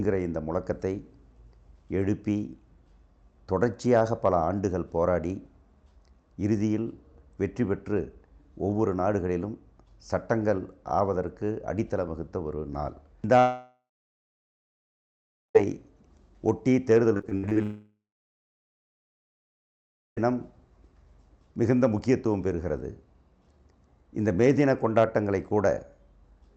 என்கிற இந்த முழக்கத்தை எழுப்பி தொடர்ச்சியாக பல ஆண்டுகள் போராடி இறுதியில் வெற்றி பெற்று ஒவ்வொரு நாடுகளிலும் சட்டங்கள் ஆவதற்கு அடித்தளம் வகுத்த ஒரு நாள் இந்த ஒட்டி தேர்தலுக்கு நடுவிலே தினம் மிகுந்த முக்கியத்துவம் பெறுகிறது இந்த மே தின கொண்டாட்டங்களை கூட